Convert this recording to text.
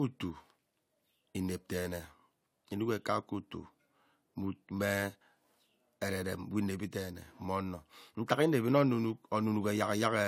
utuu inep teene inukhe kaeke utuu ume meererem we inevi deene moo ono ntak inevi nne ono unuk ono unuk eyak eyak